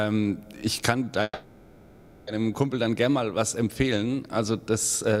ähm, ich kann deinem Kumpel dann gerne mal was empfehlen. Also das äh,